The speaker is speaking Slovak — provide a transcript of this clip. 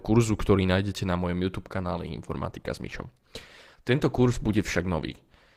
kurzu, ktorý nájdete na mojom YouTube kanále Informatika s Myšom. Tento kurz bude však nový.